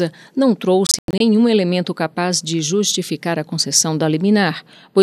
não trouxe nenhum elemento capaz de justificar a concessão da liminar,